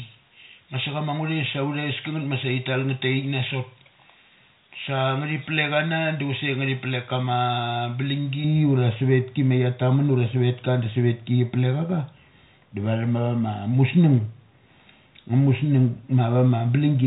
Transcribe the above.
masa nga ma ngu thais ta ithik na sot, sa thi plek ana duchusek nga thi palek ama balinggi ura suvetki ma chia tamanun ura suvetka da suveki chi palek acha da vathum ava ma musnung. Amusnung mava ma balinggi